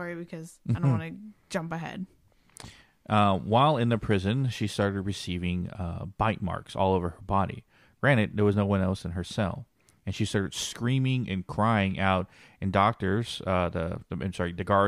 because I don't mm-hmm. want to jump ahead. Uh, while in the prison, she started receiving uh, bite marks all over her body. Granted, there was no one else in her cell, and she started screaming and crying out. And doctors, uh, the, the I'm sorry, the guards